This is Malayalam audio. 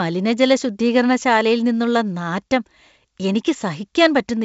മലിനജല ശുദ്ധീകരണശാലയിൽ നിന്നുള്ള നാറ്റം എനിക്ക് സഹിക്കാൻ പറ്റുന്നില്ല.